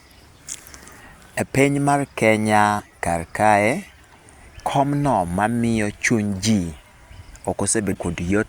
E piny mar Kenya kar kae, kom no mamiyo chuny ji ok osebedo kod yot